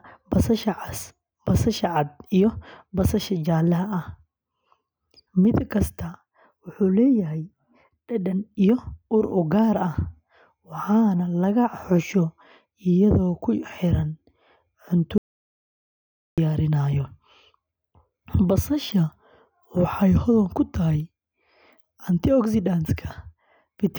basasha cas, basasha cad, iyo basasha jaalle ah. Mid kasta wuxuu leeyahay dhadhan iyo ur u gaar ah, waxaana laga xusho iyadoo ku xiran cuntooyinka diyaarinayo. Basasha waxay hodan ku tahay antioxidantka,